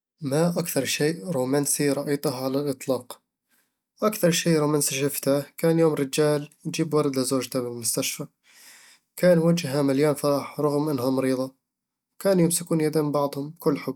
ما أكثر شيء رومانسي رأيته على الإطلاق؟ أكثر شي رومانسي شفته كان يوم رجال يجيب ورد لزوجته بالمستشفى كان وجهها مليان فرح رغم إنها مريضة، وكانوا يمسكون يدين بعضهم بكل حب